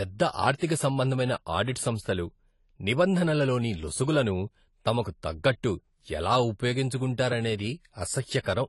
పెద్ద ఆర్థికసంబంధమైన ఆడిట్ సంస్థలు నిబంధనలలోని లొసుగులను తమకు తగ్గట్టు ఎలా ఉపయోగించుకుంటారనేది అసహ్యకరం.